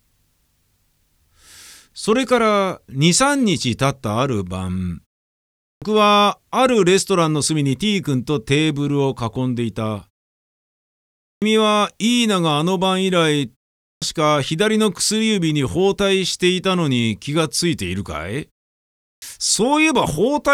それから23日経ったある晩僕はあるレストランの隅に T 君とテーブルを囲んでいた君はイーナがあの晩以来確か左の薬指に包帯していたのに気がついているかいそういえば包帯